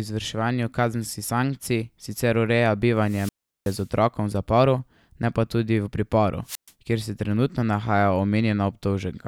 izvrševanju kazenskih sankcij sicer ureja bivanje otrokom v zaporu, ne pa tudi v priporu, kjer se trenutno nahaja omenjena obdolženka.